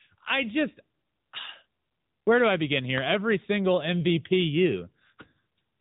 I just where do I begin here? Every single MVP, you,